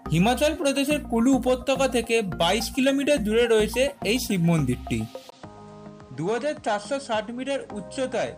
হিমাচল প্রদেশের কুলু উপত্যকা থেকে বাইশ কিলোমিটার দূরে রয়েছে এই শিব মন্দিরটি দু মিটার উচ্চতায়